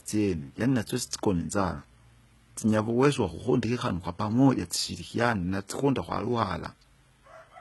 ikyasyene yaani nasyosi sikune inzaru sinyavuwesu uwakukundika ikikanu kwapamoja sishirikiane nasikunda kwaruhara,